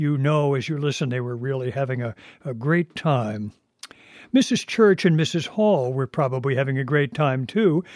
you know, as you listen, they were really having a, a great time. Mrs. Church and Mrs. Hall were probably having a great time too